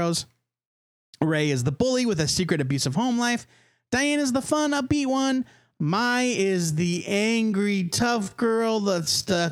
Ray is the bully with a secret abusive home life. Diane is the fun, upbeat one. Mai is the angry, tough girl that's stuck